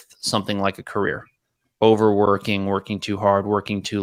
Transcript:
something like a career overworking working too hard working too